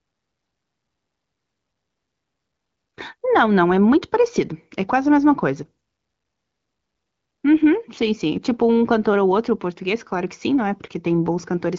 Não, não, é muito parecido. É quase a mesma coisa. Uhum, sim, sim. Tipo um cantor ou outro português, claro que sim, não é? Porque tem bons cantores